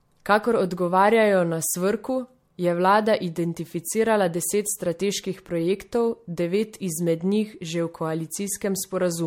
Kakor odgovarjajo na Svrku, je vlada identificirala deset strateških projektov, devet izmed njih že v koalicijskem sporazumu.